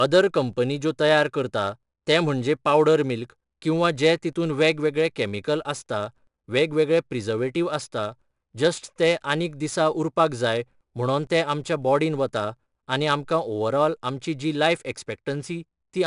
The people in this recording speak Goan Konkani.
अदर कंपनी ज्यो तयार करता ते म्हणजे पावडर मिल्क किंवा जे जितुन वेगवेगळे कॅमिकल आसता वेगवेगळे प्रिजवेटिव आसता जस्ट ते आनीक दिसा उरपाक जाय म्हणोन ते आमच्या बोडिन वता आनी आमकां ओवरोल आमची जी लायफ एक्सपेक्टेन्सी ती